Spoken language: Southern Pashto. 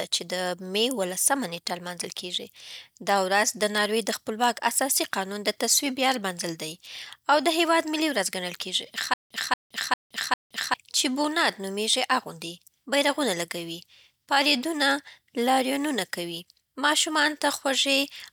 چې د می اوولسمه نېټه لمانځل کېږي. دا ورځ د ناروې د خپلواک اساسي قانون د تصویب یاد لمانځل دی، او د هېواد ملي ورځ ګڼل کېږي. خلک چې بوناد نومېږي اغوندي، بیرغونه لګوي، پارېدونه لاریونونه کوي، ماشومانو ته خوږې